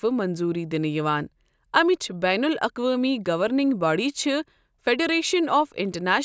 منظوٗری دِنہٕ یِوان امیچ بین الاقوٲمی گورننگ باڈی چھِ فیڈریشن آف انٹرنیشنل